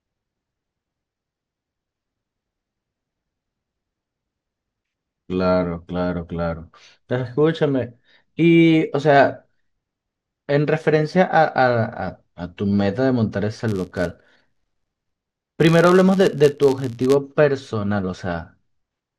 Claro, claro, claro. Entonces, Escúchame. Y, o sea, en referencia a, a- a- a tu meta de montar ese local, primero hablemos de, de tu objetivo personal, o sea,